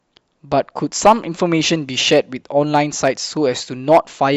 but could some information be shared with online sites so as to not fire